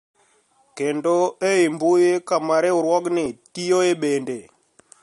Kendo e i mbui kama riwruogni tiyoe bende